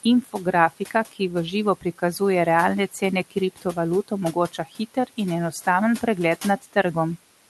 Infografika, ki v živo prikazuje realne cene kriptovalut, omogoča hiter in enostaven pregled nad trgom.